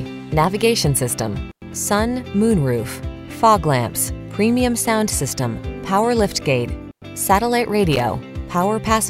navigation system, sun, moon roof, fog lamps, premium sound system, power lift gate, satellite radio, power passenger